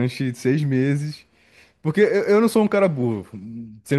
durante seis meses. Porque eu, eu não sou um cara burro, sendo